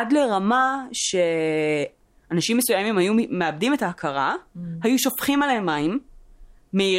עד לרמה שאנשים מסוימים היו מאבדים את ההכרה, mm היו שופכים עליהם מים, מעירים